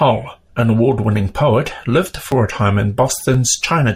Hull, an award-winning poet, lived for a time in Boston's Chinatown.